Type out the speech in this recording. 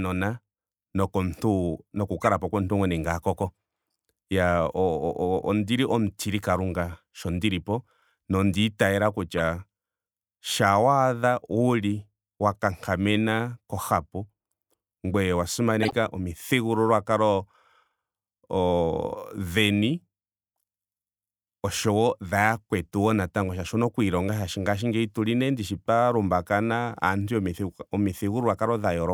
kokanona. nomuntu. noku kalapo komuntu ngele a koko. O- iyaa ondili omutili kalunga sho ndilipo. nonda itayela kutya shampa waadha wuli wa kankamena kohapu. ngweye owa simaneka omithigululwakalo. oo dhenio oshowo dhayakwetu woo natango molwaashoka owuna okwiilonga molwaashoka ngaanshingeyi tuli nee ndishi twa lumbakana aantu yomithi yomithigululwakalo dha